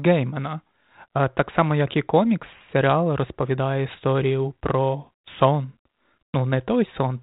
Геймена. Е, так само, як і комікс, серіал розповідає історію про сон. Ну, не той сон,